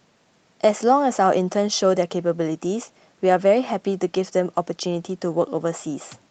as long as our interns show their capabilities we are very happy to give them the opportunity to work overseas